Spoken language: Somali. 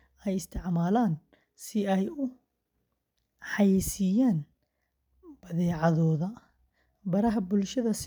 ay isticmaalaan si ay u xayeysiiyaan badeecadooda. Baraha bulshada